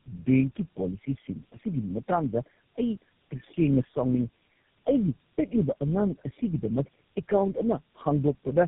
ꯕꯦꯡꯛꯀꯤ ꯄꯣꯂꯤꯁꯤꯁꯤꯡ ꯑꯁꯤꯒꯤ ꯃꯇꯥꯡꯗ ꯑꯩ ꯇꯁꯦꯡꯅ ꯁꯥꯎꯅꯤꯡꯉꯤ ꯫ ꯑꯩꯒꯤ ꯄꯤꯛꯂꯤꯕ ꯑꯉꯥꯡ ꯑꯁꯤꯒꯤꯗꯃꯛ ꯑꯦꯀꯥꯎꯟꯠ ꯑꯃ ꯍꯥꯡꯗꯣꯛꯄꯗ